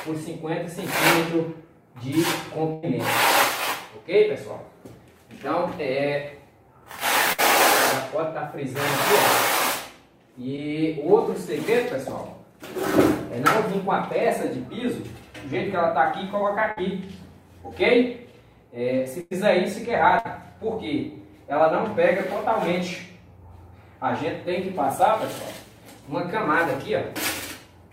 por 50 centímetros de comprimento. Ok, pessoal? Então, é, já pode estar tá frisando aqui. Ó. E outro segredo, pessoal, é não vir com a peça de piso do jeito que ela está aqui e colocar aqui ok? É, se fizer isso, fica errado. Por quê? Ela não pega totalmente. A gente tem que passar, pessoal, uma camada aqui, ó.